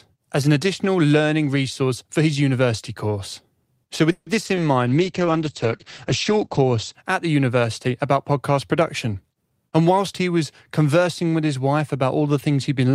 as an additional learning resource for his university course. So, with this in mind, Mikko undertook a short course at the university about podcast production. And whilst he was conversing with his wife about all the things he'd been